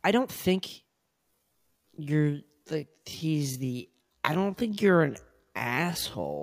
I don't think you're like he's the. I don't think you're an asshole.